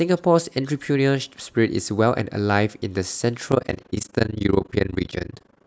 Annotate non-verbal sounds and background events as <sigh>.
Singapore's entrepreneurial spirit is well and alive in the central and eastern european region <unintelligible>